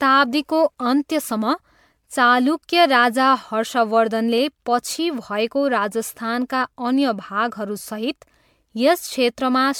शताब्दीको अन्त्यसम्म, चालुक्य राजा हर्षवर्धनले पछि भएको राजस्थानका अन्य भागहरूसहित यस क्षेत्रमा